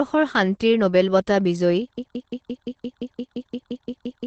বৰ্ষৰ শান্তি নোবেল বঁটা বিজয়ী